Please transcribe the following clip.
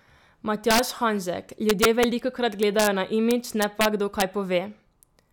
Matjaž Hanžek: 'Ljudje velikokrat gledajo na imidž, ne pa, kdo kaj pove.